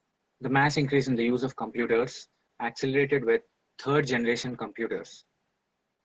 The mass increase in the use of computers accelerated with 'Third Generation' computers.